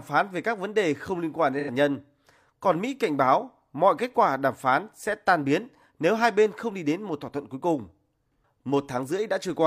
phán về các vấn đề không liên quan đến nhân. Còn Mỹ cảnh báo mọi kết quả đàm phán sẽ tan biến nếu hai bên không đi đến một thỏa thuận cuối cùng. Một tháng rưỡi đã trôi